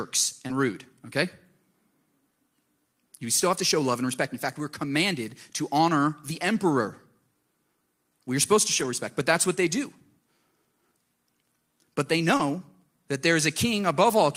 jerks and rude, okay? You still have to show love and respect. In fact, we're commanded to honor the emperor. We're supposed to show respect, but that's what they do. But they know that there is a king above all